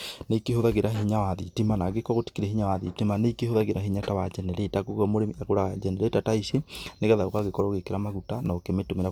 nĩikĩhũthagĩra hinya wa thitima na angĩgĩkorwo gũtikĩrĩ hinya wa thitima nĩ ikĩhũthagĩra hinya ta wa generator kogwo mũrĩmi agũraga generator ta ici nĩgetha ũgagĩkorwo ũkĩgũra maguta na ũkĩmĩtũmĩra